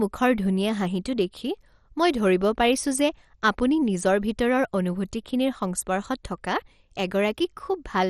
মুখৰ ধুনীয়া হাঁহিটো দেখি মই ধৰিব পাৰিছো যে আপুনি নিজৰ ভিতৰৰ অনুভূতিখিনিৰ সংস্পৰ্শত থকা এগৰাকী খুব ভাল